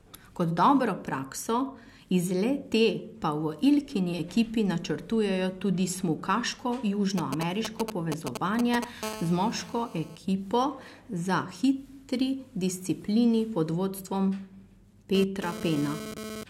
Kot dobro prakso iz le te pa v Ilkini ekipi načrtujejo tudi smukaško južnoameriško povezovanje z moško ekipo za hitri disciplini pod vodstvom Petra Pena.